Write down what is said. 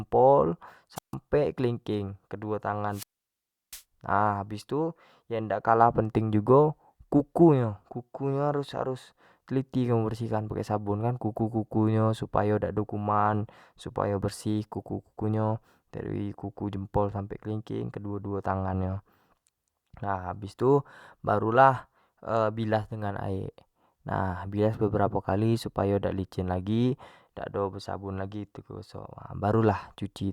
jempol sampe kelingkiing keduo tangan nah habis tu yang dak kalah penting jugo kuku nyo kuku nyo harus teliti kamu besihkan pake sabun kan, kuku-ku nyo supayo dak do kuman, supayo bersih kuku nyo dari kuku jempol sampe kelingking keduo-duo tangan nyo, nah habis tu barulah, bilas denga aek nah bilas beberapo kali supayo dak licin lagi dah dako do besabun lagi tu kito gosok, habis tu baru lah cuci